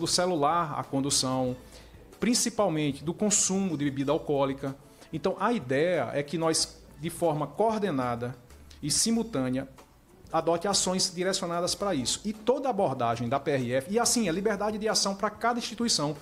do celular à condução, principalmente do consumo de bebida alcoólica. Então, a ideia é que nós, de forma coordenada e simultânea, adote ações direcionadas para isso. E toda a abordagem da PRF, e assim, a é liberdade de ação para cada instituição,